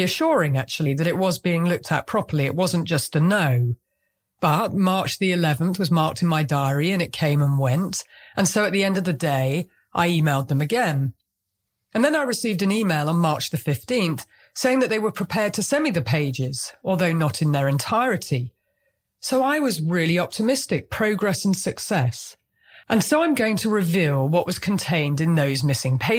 reassuring, actually, that it was being looked at properly. It wasn't just a no. But March the 11th was marked in my diary and it came and went. And so at the end of the day, I emailed them again. And then I received an email on March the 15th saying that they were prepared to send me the pages, although not in their entirety. So I was really optimistic, progress and success. And so I'm going to reveal what was contained in those missing